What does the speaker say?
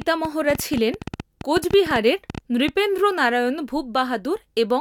পিতামহরা ছিলেন কোচবিহারের নৃপেন্দ্র নারায়ণ ভূপ বাহাদুর এবং